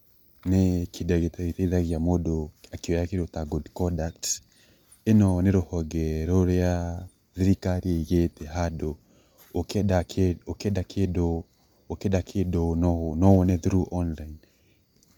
nĩ kĩndũ gĩteithagia mũndũ akĩoya kĩndũ ta good conduct ĩno nĩ rũhonge rũrĩa thirikari ĩigĩte handũ, ũkĩenda kĩndũ, ũkĩenda kĩndũ, ũkĩenda kĩndũ no wone through online